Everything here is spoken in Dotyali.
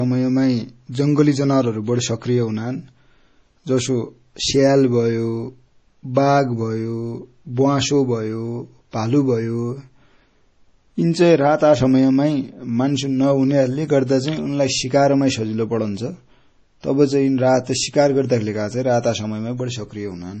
समय माइ जङलि जनावर हरु बडी सक्रिय हुनान, जसो स्याल भयो, बाग भयो, ब्वासो भयो, भालु भयो यिनि चाइ रात को समय माइ मान्सु नहुने ले गर्दा सिकार माइ सजिलो परन्छ तब चाइ इनि रात सिकार गर्दा कि चाइ यिनि रात का समय माइ बडी सक्रिय हुनान